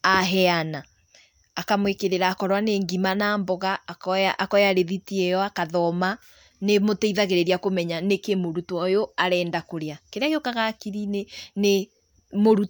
aheana. Akamwĩkĩrĩra akorwo nĩ ngima na mboga, akoya akoya rĩthiti ĩyo akathoma, nĩmũteithagĩrĩria kũmenya nĩkĩ mũrutwo ũyũ arenda kũrĩa. Kĩrĩa gĩũkaga hakiri-inĩ nĩ mũrutwa